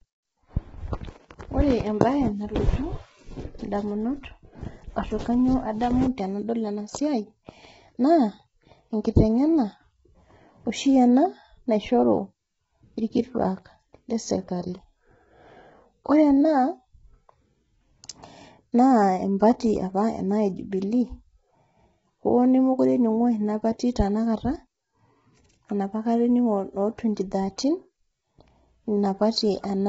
Ore embaye nalotu indamunot aashu kanyoo adamu tenadol ena siai, naa enkiteng'ena oshi ena naishoru ilkitua le serkali. Ore ena naa empati opa ena e Jubilee, oo nemekure ening'o ina toki tena kata, enopa kata ening'o noo twenty-thirteen, ina pati ena